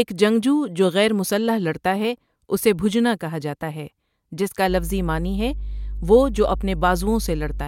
ایک جنگجو جو غیر مسلح لڑتا ہے اسے بھجنہ کہا جاتا ہے، جس کا لفظی معنی ہے وہ جو اپنے بازؤوں سے لڑتا